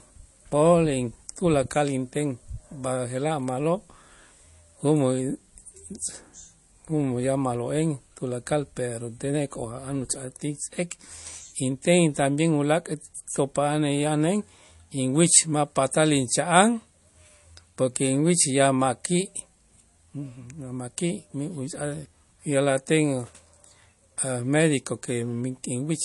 inpol in tulakal inten b'aje'laj ma'lo' yan ma'lo'en tulakal pero intenej k'oja'an utz'aj ti tz'eek inten también ulaak' eto pa'anej yanen inwich ma' patal incha'an, porque inwich ya ma'ki' ya ma'ki' ya'lajten a' medico que mi inwich